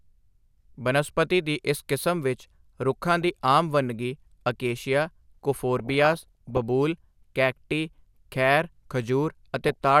ਬਨਸਪਤੀ ਦੀ ਇਸ ਕਿਸਮ ਵਿਚ ਰੁੱਖਾਂ ਦੀ ਆਮ ਵੰਨਗੀ ਅਕੇਸ਼ੀਆ ਕੁਫੋਰਬੀਆਸ ਬਬੂਲ ਕੈਕਟੀ ਖੈਰ ਖਜੂਰ ਅਤੇ ਤਾੜ